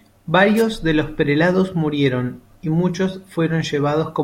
Varios de los prelados murieron, y muchos fueron llevados como